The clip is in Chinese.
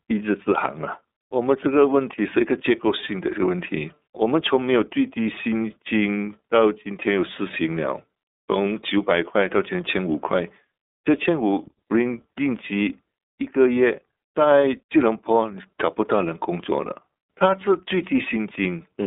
一日之寒啊。我们这个问题是一个结构性的一个问题。我们从没有最低薪金到今天有四行了，从九百块到今天千五块。这千五不应急，一个月在吉隆坡找不到人工作了。它是最低薪金，